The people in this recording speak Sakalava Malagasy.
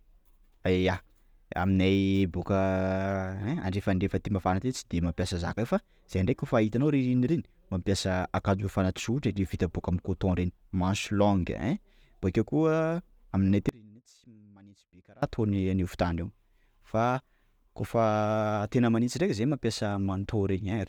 Ia aminay bôka ein andrefandrefa aty mafana aty tsy de mampiasa zaka io fa, fa zay ndreka kôfa hitanao refa ririnina reny mampiasa akanjo mafana tsotra vita boaka amin'ny coton reny; manche longue ein! _x000D_ Bakeo koa aminay aty kara ataony anivotany ao! _x000D_ Fa koafa tena magnitsy ndreka, zay mampiasa manteau reny! _x000D_